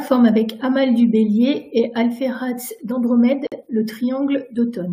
forme avec Hamal du Bélier et Alphératz d'Andromède le Triangle d'automne.